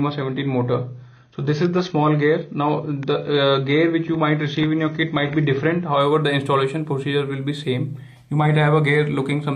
17 motor so this is the small gear now the uh, gear which you might receive in your kit might be different however the installation procedure will be same you might have a gear looking